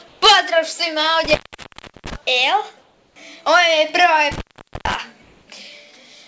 Pozdrav svima, Ovo je prva